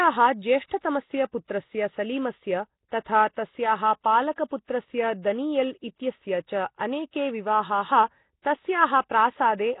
ज्येष्ठतमस्य पुत्रस्य सलीमस्य तथा तस्याः पालकपुत्रस्य दनीयल् इत्यस्य च अनेके विवाहाः तस्याः प्रासादे